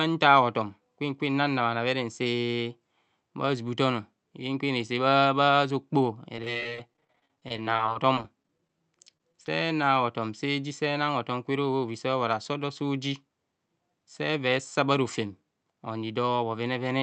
tar hotom kwen kwen na nna bha nabhere nsebha zumuton kwen kwen nse bhabha zokpo ere nan hotom, sena hotom seji se nan hotom kwere houiovi se behoro asode soji, seve esabharofem onyi do, bhovensevene,